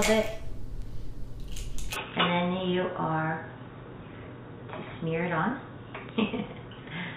of it, and then you are to smear it on.